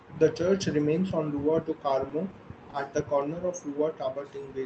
The church remains on Rua do Carmo at the corner of Rua Tabatinguera.